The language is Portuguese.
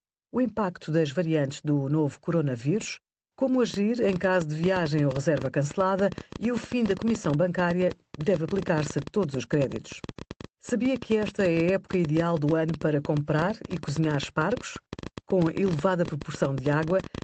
o impacto das variantes do novo coronavírus, como agir em caso de viagem ou reserva cancelada e o fim da comissão bancária deve aplicar-se a todos os créditos. Sabia que esta é a época ideal do ano para comprar e cozinhar espargos? com elevada proporção de água,